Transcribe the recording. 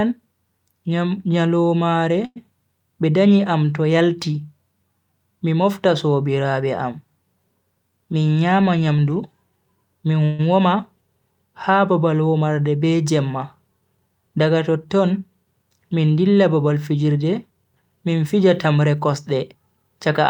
nyalomaare be danyi am to yalti, mi mofta sobiraabe am min nyama nyamdu min woma ha babal womarde be Jemma. daga totton min dilla babal fijirde min fija tamre kosde chaka